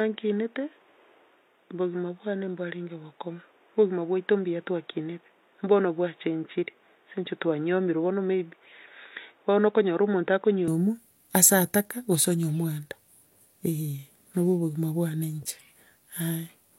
nkinete, obogima mbwane bwarenge bokong'u. Obogima bwaito mbuya twakinete, mbono bwanchechire, ase eng'encho twanywomirwe bono maybe, bono okonyora omonto akonyiomwa, ase ataka, gose onyomwa aria ande eh, nabwo obogima bwane inche, eh.